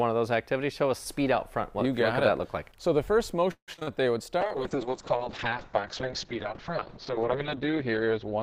one of those activities. Show us speed out front. What, you got what could it. that look like? So the first motion that they would start with is what's called half backswing speed out front. So what I'm going to do here is one